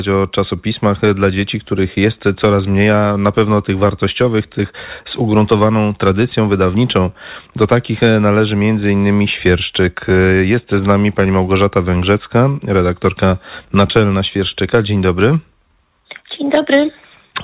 o czasopismach e, dla dzieci, których jest coraz mniej, a na pewno tych wartościowych, tych z ugruntowaną tradycją wydawniczą. Do takich e, należy m.in. Świerszczyk. Jest z nami pani Małgorzata Węgrzecka, redaktorka naczelna Świerszczyka. Dzień dobry. Dzień dobry.